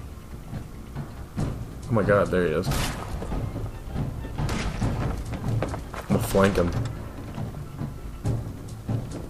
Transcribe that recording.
Oh my god, there he is. I'm gonna flank him.